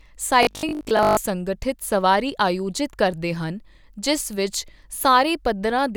cycling club ਸੰਗਠਿਤ ਸਵਾਰੀ ਆਯੋਜਿਤ ਕਰਦੇ ਹਨ ਜਿਸ ਵਿੱਚ ਸਾਰੇ ਪੱਧਰਾਂ